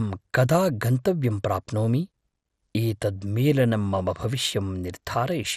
कदा गन्तव्यं प्राप्नोमि? एतद् मेलनं मम भविष्यं निर्धारयिष्यति।